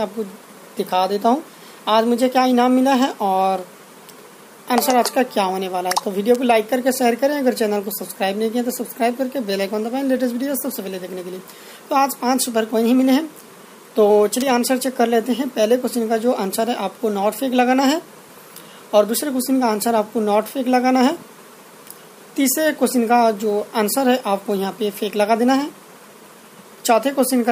आपको दिखा देता हूँ आज मुझे क्या इनाम मिला है और आंसर आज का क्या होने वाला है तो वीडियो को लाइक करके शेयर करें अगर चैनल को सब्सक्राइब नहीं किया तो सब्सक्राइब करके बेलाइकॉन दबाएँ लेटेस्ट वीडियो सबसे पहले देखने के लिए तो आज पाँच सुपर कोइन ही मिले हैं तो चलिए आंसर चेक कर लेते हैं पहले क्वेश्चन का जो आंसर है आपको नॉट फेक लगाना है और दूसरे क्वेश्चन का आंसर आपको नॉट फेक लगाना है तीसरे क्वेश्चन का जो आंसर है आपको यहाँ पे फेक लगा देना है चौथे क्वेश्चन का